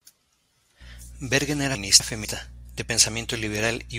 Bergen era feminista, de pensamiento liberal y